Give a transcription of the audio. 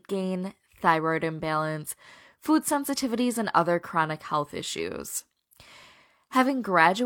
gain, thyroid imbalance, food sensitivities, and other chronic health issues. Having graduated